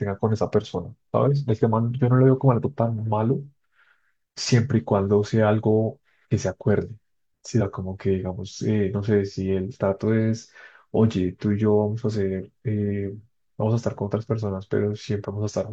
tengan con esa persona, ¿sabes? Del que man, yo no lo veo como algo tan malo, siempre y cuando sea algo que se acuerde. Sí, o sea, como que digamos, eh, no sé, si el trato es, oye, tú y yo vamos a hacer, eh, vamos a estar con otras personas, pero siempre vamos a estar